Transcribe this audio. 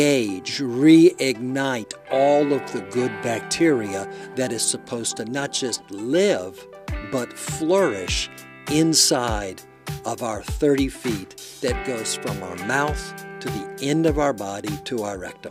engage, reignite all of the good bacteria that is supposed to not just live, but flourish inside of our 30 feet that goes from our mouth to the end of our body to our rectum.